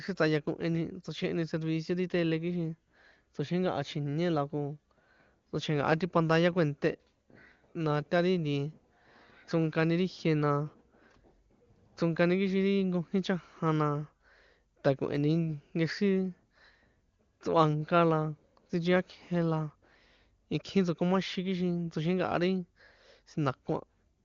nkexri tsꞌayakoheni tsochjeheni servicio ri tele, kixin tsoxenkaha chjiñé la ko tsochjenkaha ti pantalla kuènṭé e, na ta ri nti chronkani ri jie na, chronkani kixin ri nkojí chajan na takoheni nkexri ri tsoanka la sincheakjen la tsochjenkaha ti pantalla kuènṭé e, na ta ri nti chronkani ri jie na chronkani, kixin ri nkojí chanja na takoheni nkexri ri tsoanka la sincheakjen la ikjin tsokomaxin, kixin tsoxenkaha ri si̱nda̱kon a,